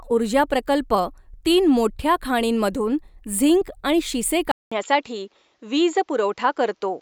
ऊर्जा प्रकल्प तीन मोठ्या खाणींमधून झिंक आणि शिसे काढण्यासाठी वीज पुरवठा करतो.